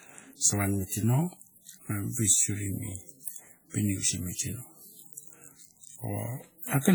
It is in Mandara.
savan mi tino. mam ves suri mi bengeu simi tino. So